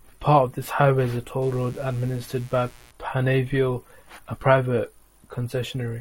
Part of this highway is a toll road administered by Panavial, a private concessionary.